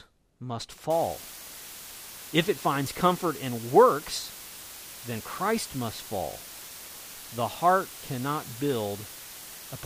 must fall. If it finds comfort in works, then Christ must fall. The heart cannot build upon